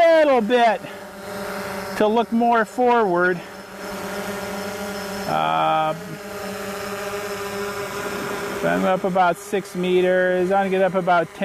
little bit to look more forward. Uh, I'm up about six meters. I'm gonna get up about